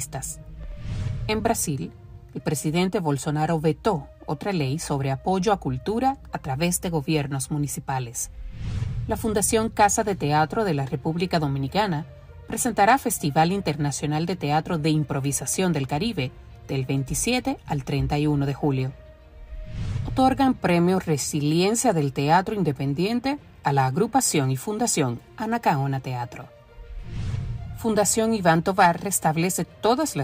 En Brasil, el presidente Bolsonaro vetó otra ley sobre apoyo a cultura a través de gobiernos municipales la Fundación Casa de Teatro de la República Dominicana presentará Festival Internacional de Teatro de Improvisación del Caribe del 27 al 31 de julio. Otorgan premio Resiliencia del Teatro Independiente a la agrupación y fundación Anacaona Teatro. Fundación Iván Tovar restablece todas las